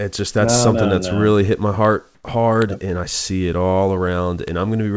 it's just that's no, something no, that's no. really hit my heart hard and i see it all around and i'm going to be